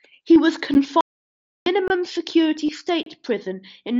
He was confined minimum security state prison in